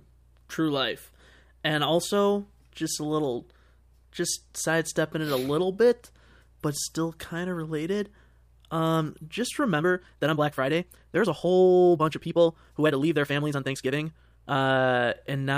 true life and also just a little, just sidestepping it a little bit, but still kind of related. Um, just remember that on Black Friday, there's a whole bunch of people who had to leave their families on Thanksgiving uh, and